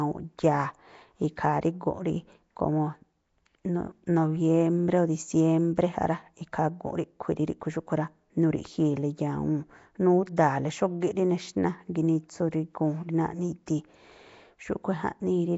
ya̱a̱, ikhaa rí gu̱nꞌ rí komo nobiémbré o̱ diciémbré ja rá. Ikhaa gu̱nꞌ ríꞌkhui̱ rí ríꞌkhui̱ xúꞌkhui̱ rá, nuri̱ꞌjii̱le ya̱wuu̱n. Nuda̱a̱le xógíꞌ rí nexná ginitsu dríguu̱n rí náa̱ꞌ nidii̱. Xúꞌkhui̱ jaꞌnii rí